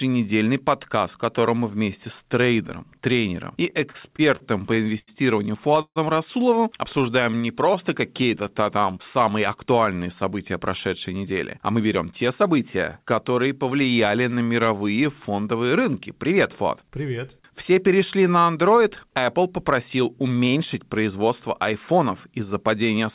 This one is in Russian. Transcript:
еженедельный подкаст, в котором мы вместе с трейдером, тренером и экспертом по инвестированию Фуадом Расуловым обсуждаем не просто какие-то там самые актуальные события прошедшей недели, а мы берем те события, которые повлияли на мировые фондовые рынки. Привет, Фуад! Привет! Все перешли на Android, Apple попросил уменьшить производство айфонов из-за падения